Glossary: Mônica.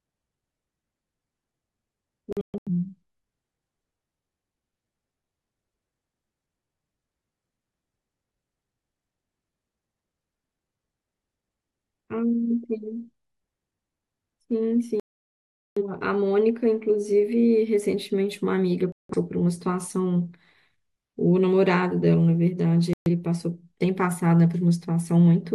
uhum. Ah, sim, sim, sim. A a Mônica, inclusive, recentemente uma amiga passou por uma situação. O namorado dela, na verdade, ele passou, tem passado, né, por uma situação muito